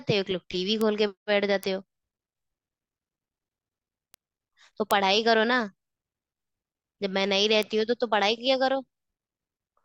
जाते हो एक लोग टीवी खोल के बैठ जाते हो तो पढ़ाई करो ना जब मैं नहीं रहती हूँ तो, तो पढ़ाई किया करो